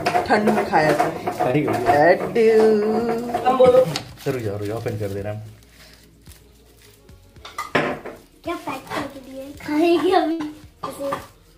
ठंड में खाया था सर जाओ रुक जाओ ओपन कर देना क्या पैक करके दिए खाएगी अभी